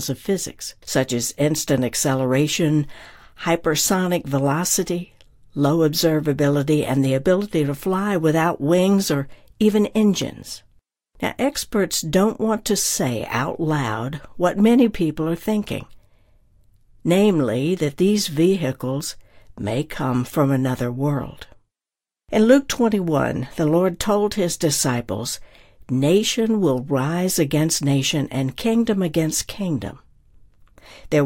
of physics, such as instant acceleration, hypersonic velocity, low observability, and the ability to fly without wings or even engines. Now, experts don't want to say out loud what many people are thinking namely, that these vehicles may come from another world. In Luke 21, the Lord told his disciples, Nation will rise against nation and kingdom against kingdom. There